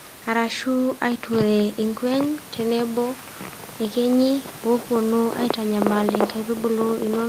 arashu aiture irkwueny tenebo ekenyi ooponu aitanyamal inkaitubulu